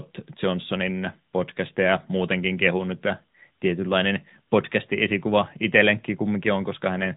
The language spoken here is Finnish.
Johnsonin podcasteja muutenkin kehunut ja tietynlainen podcasti-esikuva itsellenkin kumminkin on, koska hänen,